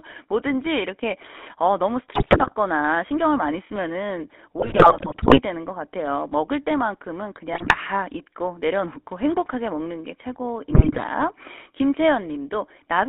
뭐든지 이렇게 어, 너무 스트레스 받거나 신경을 많이 쓰면은 오히려 더 독이 되는 것 같아요. 먹을 때만큼은 그냥 다 잊고 내려놓고 행복하게 먹는 게 최고입니다. 김채연 님도